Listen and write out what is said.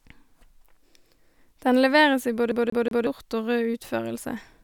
Den leveres i både sort og rød utførelse.